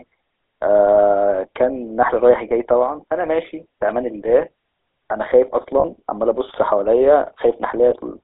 آه كان نحل رايح جاي طبعا فانا ماشي في امان الله انا خايف اصلا عمال ابص حواليا خايف نحلية